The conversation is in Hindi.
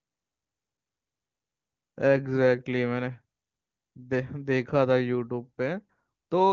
एग्जैक्टली exactly, मैंने दे, देखा था यूट्यूब पे तो